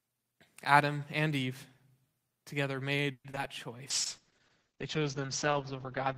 Adam and Eve together made that choice. They chose themselves over God.